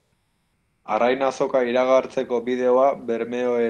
Arrain Azoka iragartzeko bideoa bermeoeraz